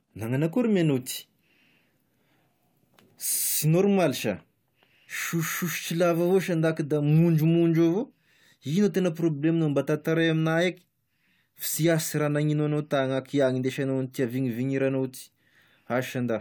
Nagnano akory me anao ty, sy normaly sha, sosisositry lava avao shandah ko da mimondrimondry avao ino e tena problemognao mba tantaray aminah eky, fa s'iaho sy raha nagnigno anao tagny aho k'iaho gn'hindesignao an'ity havignivigniranao ty, ah shandah.